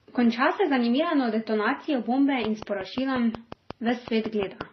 Končna se z animirano detonacijo bombe in sporočilom: "Ves svet gleda.